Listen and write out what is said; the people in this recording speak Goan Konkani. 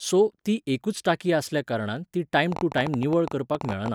सो, ती एकूच टांकी आसल्या कारणान ती टायम टू टायम निवळ करपाक मेळना.